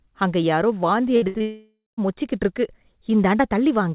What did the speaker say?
அங்க யாரோ வாந்தி எடுத்து மொச்சிக்கிட்டு இருக்கு... இந்தாண்ட தள்ளி